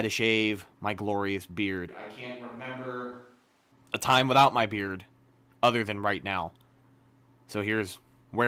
to shave my glorious beard. I can't remember a time without my beard other than right now. So here's where